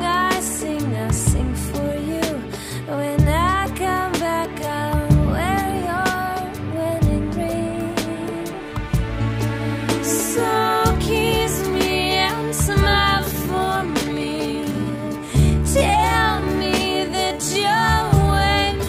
I sing, I sing for you. When I come back, I'll wear your wedding ring. So kiss me and smile for me. Tell me that you're waiting